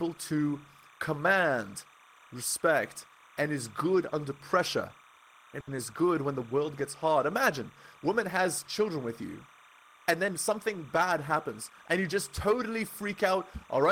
to command respect, and is good under pressure, and is good when the world gets hard. Imagine, woman has children with you, and then something bad happens and you just totally freak out are